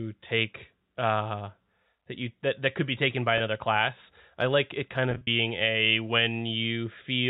take uh, that you that, that could be taken by another class. I like it kind of being a when you